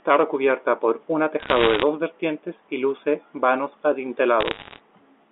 Está recubierta por una tejado de dos vertientes y luce vanos adintelados.